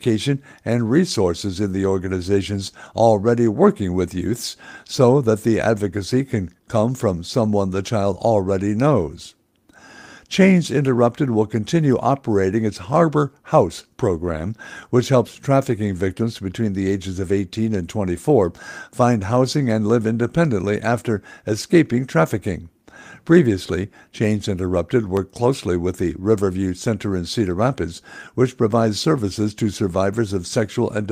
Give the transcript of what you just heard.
education and resources in the organizations already working with youths so that the advocates advocacy can come from someone the child already knows. Chains Interrupted will continue operating its Harbor House program, which helps trafficking victims between the ages of 18 and 24 find housing and live independently after escaping trafficking. Previously, Chains Interrupted worked closely with the Riverview Center in Cedar Rapids, which provides services to survivors of sexual and